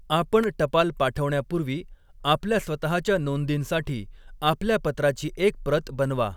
आपण टपाल पाठवण्यापूर्वी आपल्या स्वतःच्या नोंदींसाठी आपल्या पत्राची एक प्रत बनवा.